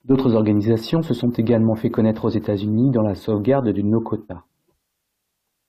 D'autres organisations se sont également fait connaitre aux États-Unis dans la sauvegarde du Nokota.